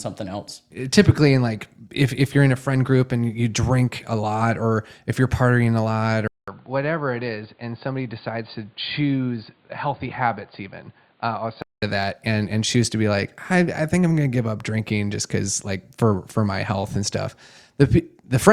something else. Uh, typically, in like if, if you're in a friend group and you drink a lot, or if you're partying a lot, or whatever it is, and somebody decides to choose healthy habits, even uh, outside of that and and choose to be like I, I think I'm gonna give up drinking just because like for for my health and stuff the the